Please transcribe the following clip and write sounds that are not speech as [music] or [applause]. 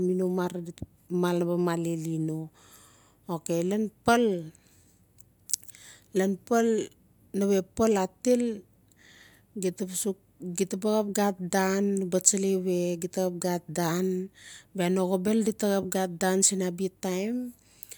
mi no mara mal nabaa mali no okay lan pal [noise] lan pal nave pal a til xeta baa sux xeta baa xap xat dan xeta baa tsalai we xeta baa xap gat olan baa no xovbel di taa xap gat dan sin abia taim